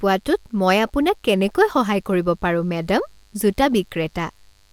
ৰাতিপুৱাটোত মই আপোনাক কেনেকৈ সহায় কৰিব পাৰোঁ মেডাম? জোতা বিক্ৰেতা